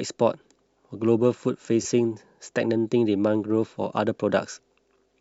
spot for global food facing stagnating demand growth for other products